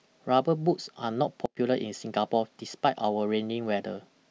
rubber boots are not popular in Singapore despite our rainy weather